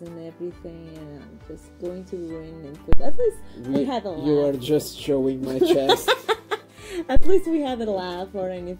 and everything and I'm just going to ruin and put at least we, we had a laugh. You are just showing my chest. at least we had a laugh or anything